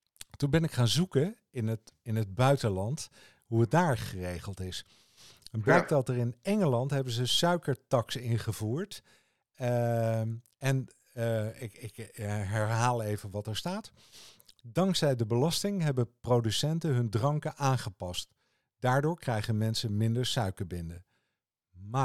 toen ben ik gaan zoeken in het, in het buitenland hoe het daar geregeld is. En blijkt dat er in Engeland hebben ze suikertax ingevoerd. Uh, en eh, ik, ik eh, herhaal even wat er staat. Dankzij de belasting hebben producenten hun dranken aangepast. Daardoor krijgen mensen minder suikerbinden. Maar